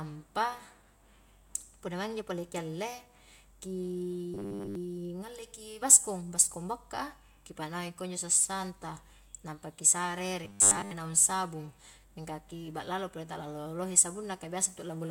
nampa punna maingi injo pole kialle ki ngalleki baskom, baskom bakka a, ki panai kunjo sassangta nampa ki sare ere, ki sare naung sabung, mingka aki ba'lalo pole ta'lalo lohe sabunna ka biasa intu